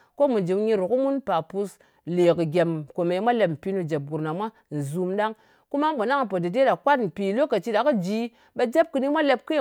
Ko mù jɨ nyɨ jɨ nyɨ rù kɨ mun par pus lè kɨ gyem kome mwa lep mpinu jèp gùrm ɗa mwa zum ɗang. Kuma mun pò nang kɨnɨ pò dɨde ɗa kwat, mpì lokaci ɗa kɨ ji, ɓe jep kɨni mwa lep ke kɨ